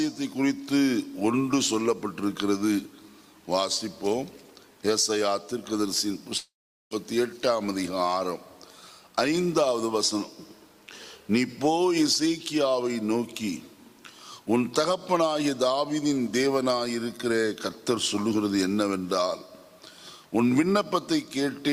குறித்து ஒன்று சொல்லப்பட்டிருக்கிறது வாசிப்போம் ஏசையா திருக்கதரிசியின் புஸ்தகம் முப்பத்தி எட்டாம் அதிகாரம் ஐந்தாவது வசனம் நீ போய் இசைக்கியாவை நோக்கி உன் தகப்பனாகிய தாவிதின் தேவனாயிருக்கிற கர்த்தர் சொல்லுகிறது என்னவென்றால் உன் விண்ணப்பத்தை கேட்டேன்